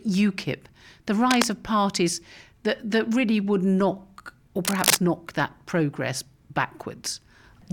UKIP, the rise of parties that, that really would knock or perhaps knock that progress backwards.